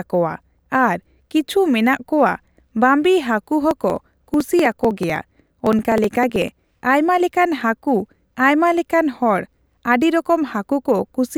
ᱟᱨᱚ ᱠᱤᱪᱷᱩ ᱢᱮᱱᱟᱜ ᱠᱚᱣᱟ ᱵᱟᱺᱵᱤ ᱦᱟᱠᱩ ᱦᱚᱸᱠᱚ ᱠᱩᱥᱤᱭᱟᱠᱚ ᱜᱮᱭᱟ ᱚᱱᱠᱟ ᱞᱮᱠᱟᱜᱮ ᱟᱭᱢᱟ ᱞᱮᱠᱟᱱ ᱦᱟᱹᱠᱩ ᱟᱭᱢᱟ ᱞᱮᱠᱟᱱ ᱦᱚᱲ ᱟᱹᱰᱤ ᱨᱚᱠᱚᱢ ᱦᱟᱹᱠᱩ ᱠᱚ